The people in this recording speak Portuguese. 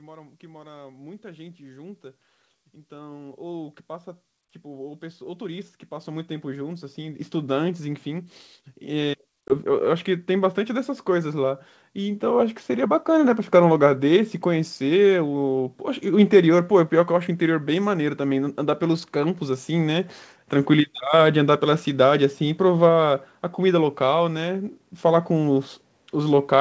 mora, que mora muita gente junta. Então, ou que passa, tipo, ou, pesso- ou turistas que passam muito tempo juntos, assim, estudantes, enfim. Eu, eu- eu acho que tem bastante dessas coisas lá. E então eu acho que seria bacana, né, pra ficar num lugar desse, conhecer o, poxa, e o interior. Pô, é pior que eu acho o interior bem maneiro também. an- Andar pelos campos, assim, né? Tranquilidade, andar pela cidade, assim, provar a comida local, né? Falar com os, os locais,